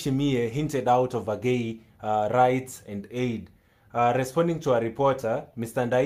Ndayishimiye hinted out of gay uh, rights and aid. Uh, responding to a reporter, Mr.